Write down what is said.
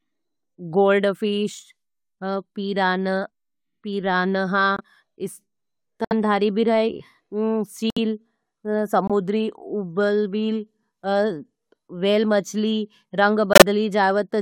गोल्ड फिष्ट, पीरानहा, स्थानधारी भी रहे हैं सील, समुद्री, उबलबील, वेल मचली, रंग बदली जावत